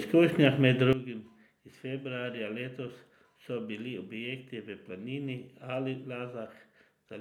izkušnjah, med drugim iz februarja letos, so bili objekti v Planini ali Lazah